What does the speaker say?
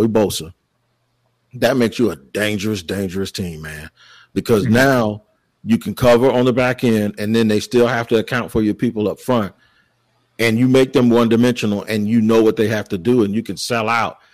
Bosa, that makes you a dangerous, dangerous team, man. Because mm-hmm. now you can cover on the back end, and then they still have to account for your people up front. And you make them one dimensional, and you know what they have to do, and you can sell out